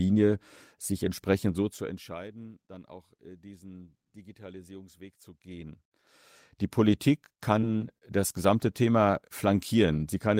Linie, sich entsprechend so zu entscheiden, dann auch äh, diesen Digitalisierungsweg zu gehen. Die Politik kann das gesamte Thema flankieren. Sie kann